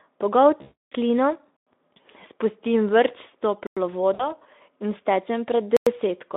Pogoltnem slino, spustim vrč s toplo vodo in stečem pred desetko.